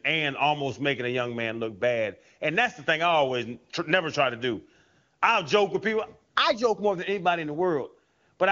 and almost making a young man look bad. And that's the thing I always tr- never try to do. I'll joke with people. I joke more than anybody in the world, but